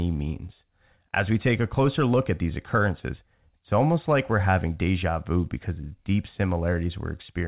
means. As we take a closer look at these occurrences, it's almost like we're having deja vu because of the deep similarities we're experiencing